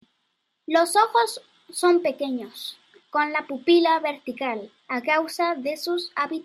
Los ojos son pequeños, con la pupila vertical, a causa de sus hábitos